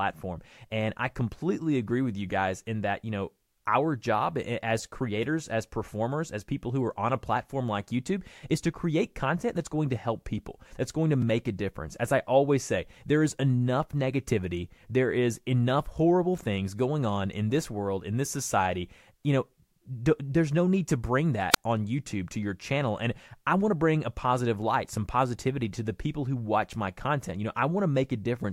platform. And I completely agree with you guys in that, you know, our job as creators, as performers, as people who are on a platform like YouTube is to create content that's going to help people, that's going to make a difference. As I always say, there is enough negativity, there is enough horrible things going on in this world, in this society. You know, D- there's no need to bring that on YouTube to your channel. And I want to bring a positive light, some positivity to the people who watch my content. You know, I want to make a difference.